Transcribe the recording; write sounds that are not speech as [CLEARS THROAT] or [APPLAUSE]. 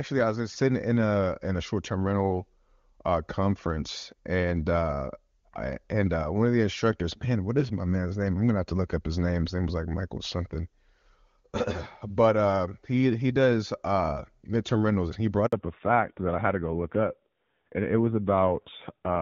Actually, I was just sitting in a in a short term rental uh, conference, and uh, I, and uh, one of the instructors, man, what is my man's name? I'm gonna have to look up his name. His name was like Michael something. [CLEARS THROAT] but uh, he he does uh, midterm rentals, and he brought up a fact that I had to go look up, and it was about uh,